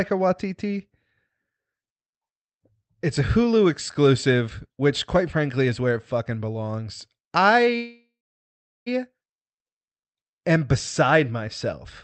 Taika Waititi. It's a Hulu exclusive, which quite frankly is where it fucking belongs. I am beside myself